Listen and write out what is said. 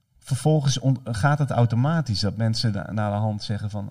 vervolgens gaat het automatisch dat mensen naar de hand zeggen van...